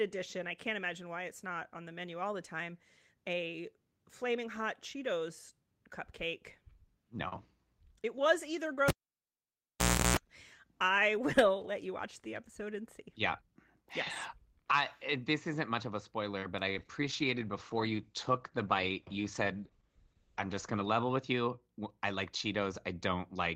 edition. I can't imagine why it's not on the menu all the time. A flaming hot Cheetos cupcake. No. It was either gross I will let you watch the episode and see. Yeah. Yes. I, this isn't much of a spoiler, but I appreciated before you took the bite, you said, I'm just going to level with you. I like Cheetos. I don't like